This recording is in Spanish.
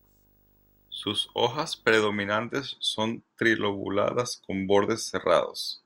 Sus hojas predominantes son trilobuladas con bordes serrados.